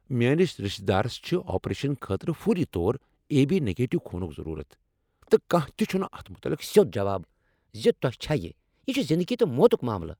میٲنس رشتہ دارس چھ آپریشنہٕ خٲطرٕ فوری طور آے بی نگیٹِیو خونک ضرورت، تہٕ کانہہ تہ چھنہٕ اتھ متعلق سیود جواب زِ تۄہہ چھا یہ، یہِ چُھ زندگی تہٕ موتک ماملہٕ۔